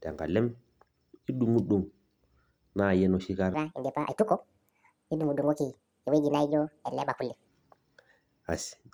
tenkalem, nidung'dung nai enoshi kata idipa aituko, nidung'dung'oki ewueji naijo ele bakuli. Asi,